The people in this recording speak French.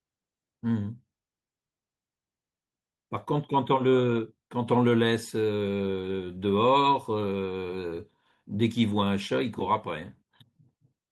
Mhm. Par contre, quand on le, quand on le laisse euh, dehors, euh, dès qu'il voit un chat, il court après. hein.